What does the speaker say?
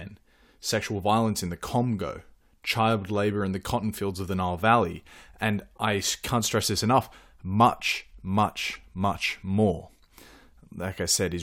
sexual violence in the Congo, child labor in the cotton fields of the Nile Valley, and I can't stress this enough, much, much, much more. Like I said, his